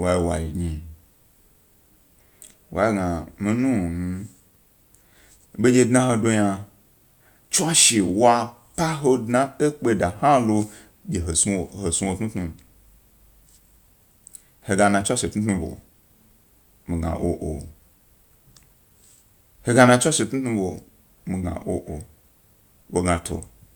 Tukura nyi, mi nuwn hmi bendye dna he yna, tswagbe wo pa he dna ekpeda hna lo dye he snu wo tnutnum, he ga nan a tswashe tnutnu ḃo, mi ga gna oo, he ga na tswashe tnu nu ḃa, miga gna oo. Wo gna to